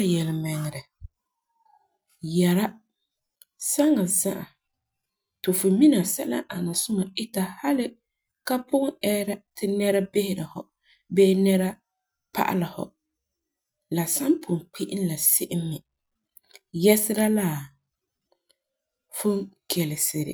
yelemiŋerɛ, yara saŋa za'a ti fu mina sɛla n ani suŋa ti hali ka pugum ɛɛra ti nɛra bisera fu bee nɛra pa'ala fu la san pugum kpe'em la se'em me, yɛsera la fu n keleseri